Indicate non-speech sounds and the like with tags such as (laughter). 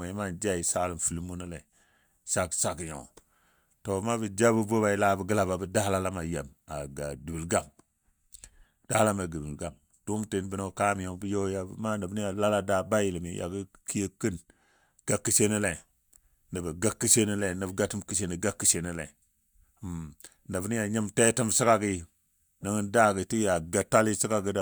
mwe nan jai saləm fəl munole. To na ja bə bobai bə gəla bə dalam a yem a dəbəl gam dalam a dəbəl gam dʊʊmtɨnbənɔ kamiyo bə yɔ yabɔ nya nəbni a laa laa bayiləmi yagɔ kiyo kən ga kəshenole, nəbɔ ga kəshenole, nə gatəm kəsheno ga kəshenole. (hesitation) Nəbnɨ a nyim tetəm shigagi nəngɔ daagɔ təji ja ga tali shigagɔ ja